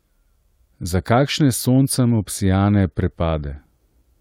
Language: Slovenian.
Za kakšne s soncem obsijane prepade?